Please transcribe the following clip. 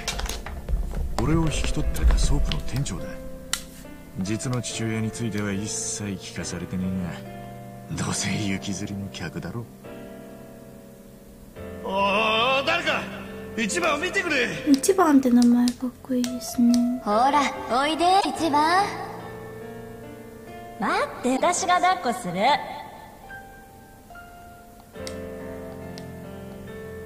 俺を引き取っれたソープの店長だ実の父親については一切聞かされてねえがどうせ雪吊りの客だろおお誰か一番を見てくれ一番って名前かっこいいですねほらおいで一番待って私が抱っこする